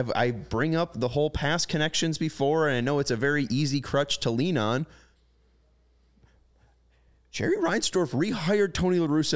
I've I bring up the whole past connections before, and I know it's a very easy crutch to lean on. Jerry Reinsdorf rehired Tony LaRussa